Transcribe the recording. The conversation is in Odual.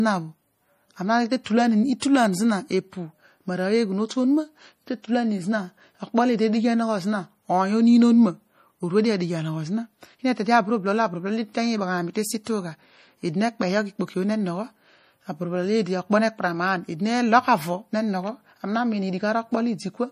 zina tetulan zina opu ma arooy eghunotu onuma tetu lan lini zina oony oniin onuma orue dio adighi anogho zina ki etede abrublool olo iteeny ibaghami tesi itugha eedi nelape yogh ikpoki eedi okpo nekparaman eedin nelogh aro negho ami namiin idigh ara okpo olo idi kua